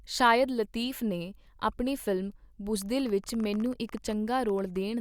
ਸ਼ਾਹਿਦ ਲਤੀਫ ਨੇ ਆਪਣੀ ਫ਼ਿਲਮ, ਬੁਜ਼ਦਿਲ ਵਿਚ ਮੈਨੂੰ ਇਕ ਚੰਗਾ ਰੋਲ ਦੇਣ